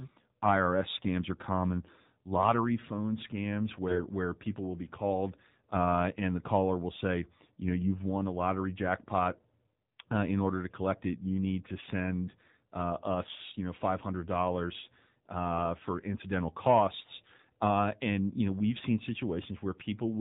IRS scams are common. Lottery phone scams, where where people will be called uh, and the caller will say, you know, you've won a lottery jackpot. Uh, in order to collect it, you need to send uh, us, you know, five hundred dollars uh, for incidental costs. Uh, and you know, we've seen situations where people